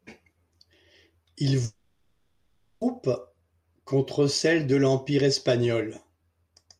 Il troupes de l' contre celles de l'Empire espagnol.